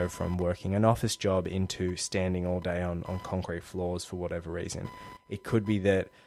from working an office job into standing all day on, on concrete floors for whatever reason. It could be that